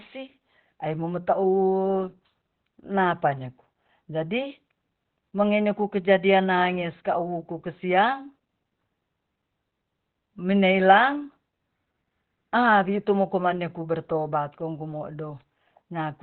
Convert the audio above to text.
aimomata'u napanyok jadi mengeneku kejadian nageska uku kesiang mineilang a witenumakenu bertobat kong kumo'do nyke